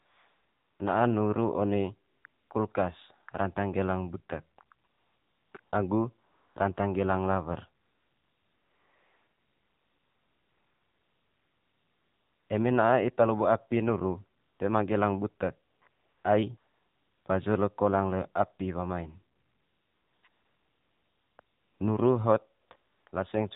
na'a nuru one kulkas rantang gelang butek agu rantang gelang lawer. Eme na'a eta lobo api nuru toe ma gelang butek ai wajul kolang le api wa mai'n. Nuru hot laseng